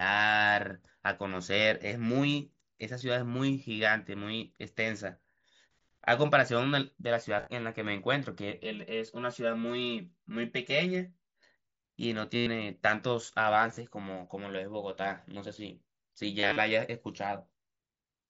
bailar, a conocer. Es muy, esa ciudad es muy gigante, muy extensa. A comparación del- de la ciudad en la que me encuentro, que el- es una ciudad muy, muy pequeña y no tiene tantos avances como, como lo es Bogotá. No sé si, si ya la hayas escuchado.